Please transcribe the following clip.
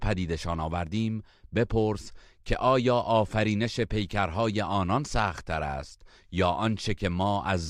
پدیدشان آوردیم بپرس که آیا آفرینش پیکرهای آنان سختتر است یا آنچه که ما از